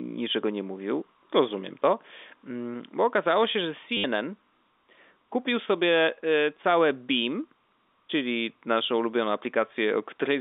niczego nie mówił. Rozumiem to. Mm, bo okazało się, że CNN kupił sobie całe BIM, czyli naszą ulubioną aplikację, o której